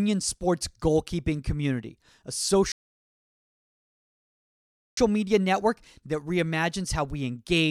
Sports Goalkeeping Community, a social media network that reimagines how we engage,